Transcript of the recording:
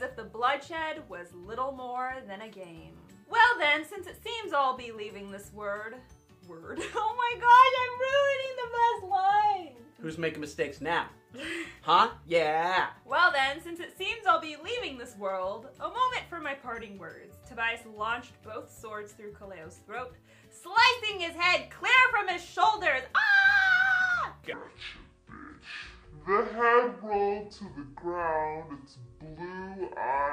if the bloodshed was little more than a game. Well then, since it seems I'll be leaving this word, word, oh my gosh, I'm ruining the best line. Who's making mistakes now? huh? Yeah. Well then, since it seems I'll be leaving this world, a moment for my parting words. Tobias launched both swords through Kaleo's throat, slicing his head clear from his shoulders. Ah! Gotcha, bitch. The head rolled to the ground, its blue